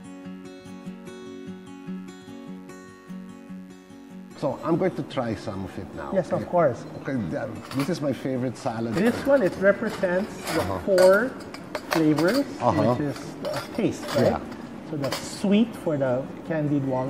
So I'm going to try some of it now. Yes, okay? of course. Okay, this is my favorite salad. This one, it represents the uh-huh. four flavors, uh-huh. which is the taste, right? Yeah. So the sweet for the candied walnut.